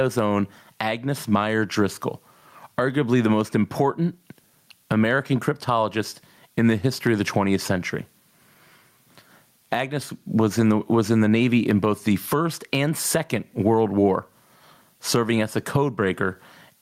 own Agnes Meyer Driscoll, arguably the most important American cryptologist in the history of the 20th century. Agnes was in the was in the Navy in both the First and Second World War, serving as a codebreaker,